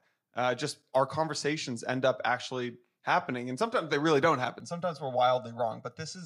Uh, just our conversations end up actually happening, and sometimes they really don't happen. Sometimes we're wildly wrong, but this